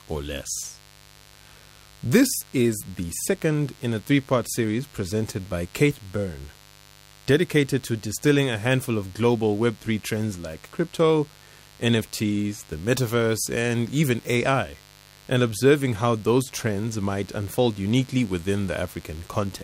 or less. This is the second in a three part series presented by Kate Byrne, dedicated to distilling a handful of global Web3 trends like crypto, NFTs, the metaverse, and even AI and observing how those trends might unfold uniquely within the African context.